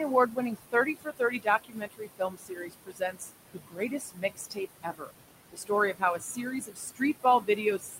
Award winning 30 for 30 documentary film series presents The Greatest Mixtape Ever the story of how a series of streetball videos set to